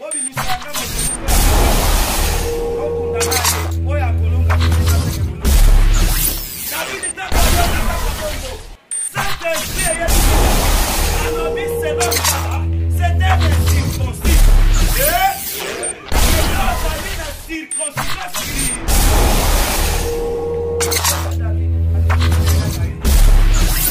am the C'était c'est.